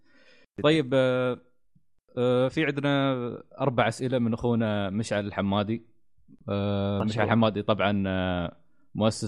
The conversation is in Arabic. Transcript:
طيب آه، آه، في عندنا اربع اسئله من اخونا مشعل الحمادي آه، مشعل الحمادي طبعا مؤسس